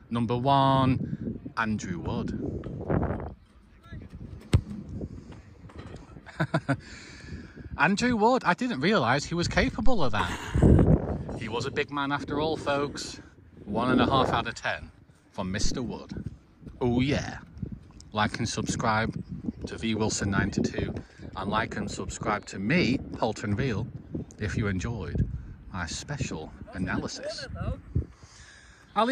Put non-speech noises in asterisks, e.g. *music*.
Number one, Andrew Wood. *laughs* Andrew Wood, I didn't realise he was capable of that. He was a big man after all, folks. One and a half out of ten from Mr. Wood. Oh yeah. Like and subscribe to V Wilson 92 and like and subscribe to me, Poulton Real, if you enjoyed my special analysis. At